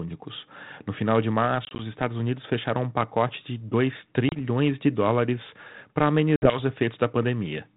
únicos. No final de março, os Estados Unidos fecharam um pacote de 2 trilhões de dólares para amenizar os efeitos da pandemia.